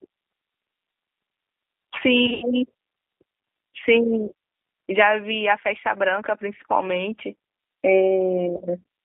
sim, sim. Já vi a Festa Branca, principalmente, é,